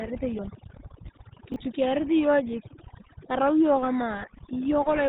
iiyong. Kichukiarete iyong jik. Tarau yong kama iyong kolo